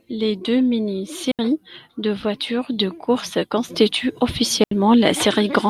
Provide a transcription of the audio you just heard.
Les deux mini-séries de voitures de course constituent officiellement la Série Grand